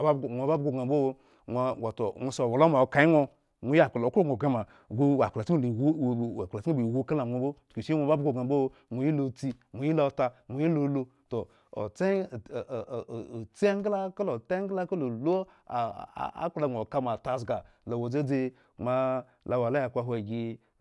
abab eŋwo, ŋwoyi ka okhro la gŋoghre ma gu owo akplachken ba iwu wu gu owo akplachken ba iwu kala ŋwo mbo chukushi ŋwo babhgo gŋo ambo ŋwo oyi lo ulu toh ohtse tsi engla kata ota engla kala ulu akpla gŋo ka moata zga lo wo dzadzi koma lo wo ala ya kpohwo gi